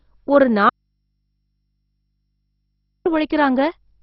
ஒரு பேர் உழைக்கறாங்க...